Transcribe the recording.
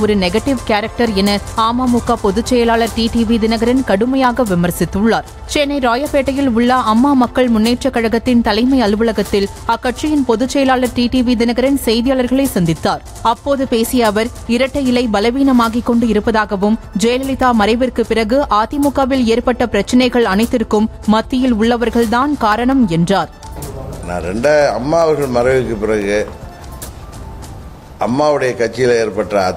ஒரு negative character என அமமுக பொதுச் செயலாளர் டி டிவி தினகரன் கடுமையாக விமர்சித்துள்ளார் சென்னை ராயப்பேட்டையில் உள்ள அம்மா மக்கள் முன்னேற்றக் கழகத்தின் தலைமை அலுவலகத்தில் அக்கட்சியின் பொதுச் செயலாளர் டி டிவி தினகரன் செய்தியாளர்களை சந்தித்தார் அப்போது பேசிய அவர் இரட்டை இலை பலவீனமாகிக் கொண்டு இருப்பதாகவும் ஜெயலலிதா மறைவிற்கு பிறகு அதிமுகவில் ஏற்பட்ட பிரச்சினைகள் அனைத்திற்கும் மத்தியில் உள்ளவர்கள்தான் காரணம் என்றார் நான் ரெண்ட அம்மா அவர்கள் மறைவுக்கு பிறகு அம்மாவுடைய கட்சியில் ஏற்பட்ட